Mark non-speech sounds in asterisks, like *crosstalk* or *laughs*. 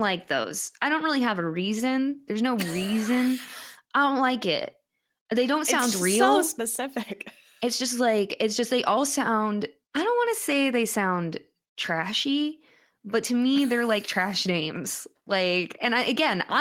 like those. I don't really have a reason. There's no reason. *laughs* I don't like it. They don't sound it's real. So specific. *laughs* It's just like it's just they all sound I don't want to say they sound trashy, but to me, they're like trash names. Like, and I, again,